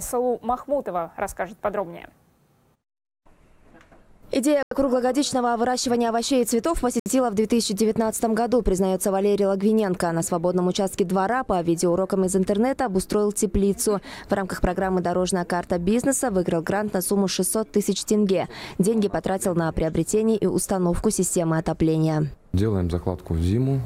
Айсалу Махмутова расскажет подробнее. Идея круглогодичного выращивания овощей и цветов посетила в 2019 году, признается Валерий Лагвиненко, На свободном участке двора по видеоурокам из интернета обустроил теплицу. В рамках программы «Дорожная карта бизнеса» выиграл грант на сумму 600 тысяч тенге. Деньги потратил на приобретение и установку системы отопления. Делаем закладку в зиму